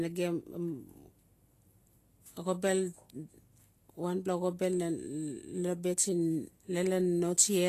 nagem xobbel wampla xobel lolobet lalan noasti